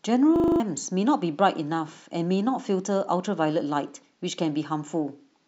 general lamps may not be bright enough and may not filter ultraviolet light which can be harmful